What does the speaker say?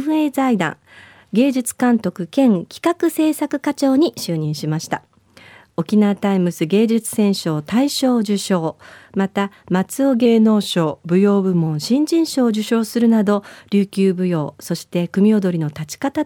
運営財団芸術監督兼企画制作課長に就任しました沖縄タイムス芸術選奨大賞受賞また松尾芸能賞舞踊部門新人賞を受賞するなど琉球舞踊そして組踊りの立ち方